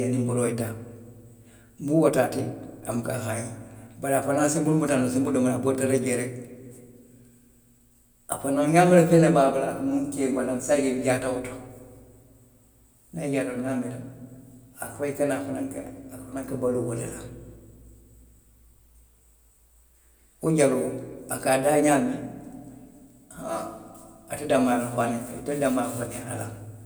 aniŋ boroo ye taa; muŋ warata a ti, a muka haaňi. bari a fanaŋ si muŋ muta noo. a si munnu domo noo, a be wolu tara la jee reki, a fanaŋ i se a je wolu jaata wo to. niŋ i jaata fo a meeta, fanaŋ ka baluu wolu le la wo jaloo, a ka a daa ňaamiŋ, haa, ate danmaŋ loŋ fo, ala, itelu danmaa loŋ fo aniŋ ala.